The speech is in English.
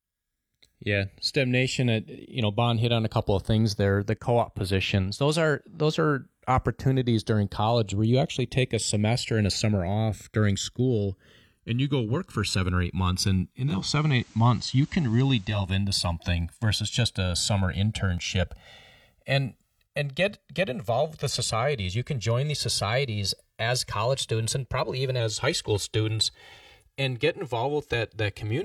Yeah, STEM Nation. At, uh, you know, Bond hit on a couple of things there. The co-op positions; those are those are opportunities during college where you actually take a semester and a summer off during school, and you go work for seven or eight months. And in those seven eight months, you can really delve into something versus just a summer internship, and and get get involved with the societies. You can join these societies as college students and probably even as high school students and get involved with that that